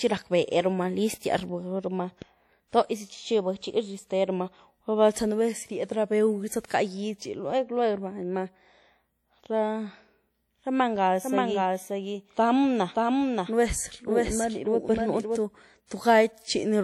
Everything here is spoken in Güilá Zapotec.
chi rac'berumaa, listiaz rbeerumaa, dóizi xi chi bëe chi rizterumaa, gula balza nubéz riedyrá beú zadcá gyíedy chi lueg lueg rbanymaa. Ra-ra manyí ga zá gí, daám ná, nubéz runmaa rníruba per nú tú gaty chini